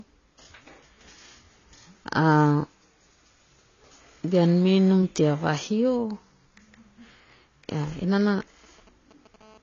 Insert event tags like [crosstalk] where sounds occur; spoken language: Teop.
a [hesitation] ben mei nom tea vahio. ea [unintelligible] enaa na